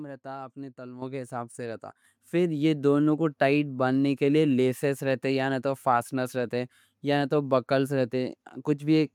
رہتا، اپنے تلوا کے حساب سے رہتا۔ پھر یہ دونوں کو ٹائٹ بننے کے لئے لیسز رہتے، یا نہ تو فاسنرز رہتے، یا نہ تو بکلز رہتے، کچھ بھی